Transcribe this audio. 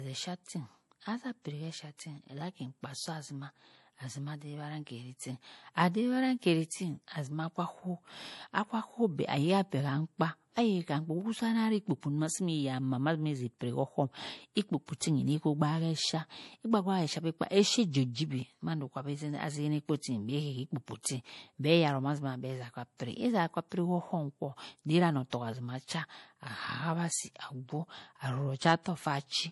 zeh cha tinazah pin he cha tinelakin ekpa soh azima. azima dewi anang kheri tin. adeun anang kheri tin azi ma azah koh. akah koh beh ahiabeh yan kpa. ahepie han kpa yian sa beh ikpo kpo sa imi yan mhan mazima ipiri ochum ikpo kpo tin ihiku gbhe chia ebha gbau echa. eshajijwi manda abeh zini akpo jin beh ha kha piri iysh akah piri ochum kwo dinah ottoh azima cha ahawa si agwo arowo ochatohk faa chi